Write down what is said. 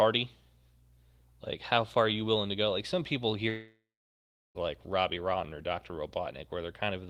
party. Like, how far are you willing to go? Like, some people hear like, Robbie Rotten or Dr. Robotnik, where they're kind of